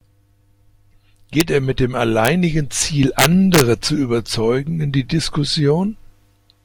Geht er mit dem alleinigen Ziel, andere zu überzeugen, in die Diskussion?